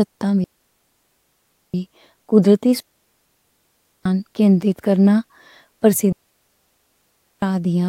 تتّان قدرتی دھیان کندرت کرنا، پرسد طرح دیاں